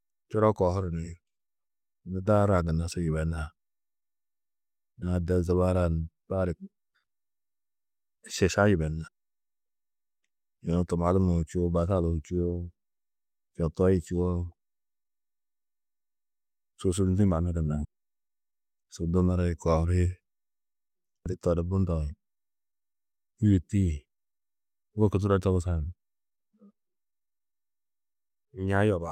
Čuro kohuru ni yunu daarã gunna su yibenar. Yina de bari šiša yibenar. Yunu tumatumuu čûwo, basaluu čûwo, čotoi čûwo, susu ndû mannu gunna su dunuri, kohuri odu to di bu ndo tîyi, tîyi wôku turo togusã, ña yobaar.